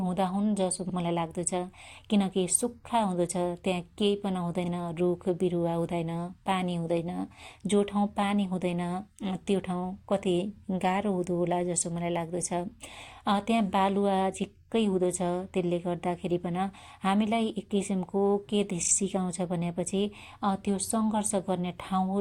हुदा हुन जसो मुलाई लाग्दो छ । किनकी सुख्खा हुदो छ । त्या कै पन हुदैन रुख बिरुवा हुदाइन, पानि हदैन । जो ठाँउ पानी हुदैन त्यो ठाँउ कति गार्हो हुदोहोला जसो मुलाई लाग्दो छ । अत्या बालुवा झिक्कै हुदो छ तेल्ले गर्दा खेरी पन हामिलाई एक किसिमको केद सिकाउछ भन्यापछि अत्यो संगर्ष गर्न्या ठाँउ हो